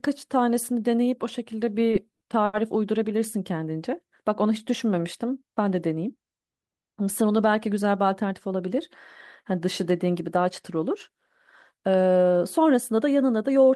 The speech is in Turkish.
birkaç tanesini deneyip o şekilde bir tarif uydurabilirsin kendince. Bak onu hiç düşünmemiştim. Ben de deneyeyim. Mısır unu belki güzel bir alternatif olabilir. Hani dışı dediğin gibi daha çıtır olur. Ee, sonrasında da yanına da yoğurtla